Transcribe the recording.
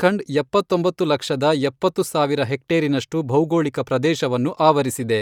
ಎಪ್ಪತ್ತೊಂಬತ್ತು ಲಕ್ಷದ ಎಪ್ಪತ್ತು ಸಾವಿರ ಹೆಕ್ಟೇರಿನಷ್ಟು ಭೌಗೋಳಿಕ ಪ್ರದೇಶವನ್ನು ಆವರಿಸಿದೆ.